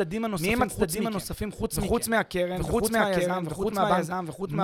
מי הם הצדדים הנוספים חוץ מכם, וחוץ מהקרן, וחוץ מהיזם, וחוץ